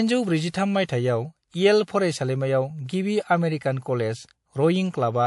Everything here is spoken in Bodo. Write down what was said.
1843 मायथाइयाव, इयेल फरायसालिमायाव गिबि आमेरिकान कलेज रयिं क्लाबा